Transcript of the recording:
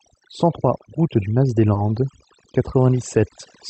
cent trois route du Mas des Landes, quatre-vingt-sept,